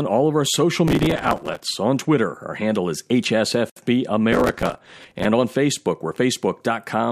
all of our social media outlets. On Twitter, our handle is HSFB America. And on Facebook, we're facebook.com